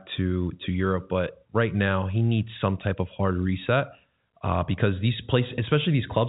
to to Europe. But right now, he needs some type of hard reset uh, because these places, especially these clubs